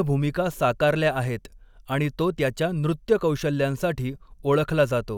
भूमिका साकारल्या आहेत आणि तो त्याच्या नृत्य कौशल्यांसाठी ओळखला जातो.